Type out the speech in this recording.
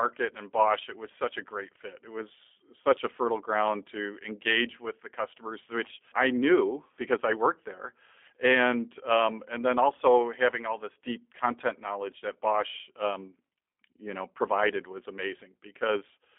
market and Bosch, it was such a great fit. It was such a fertile ground to engage with the customers, which I knew because I worked there. And, um, and then also having all this deep content knowledge that Bosch um, you know, provided was amazing because